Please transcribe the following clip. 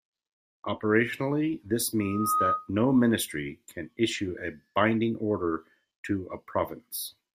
Operationally, this means that no ministry can issue a binding order to a province.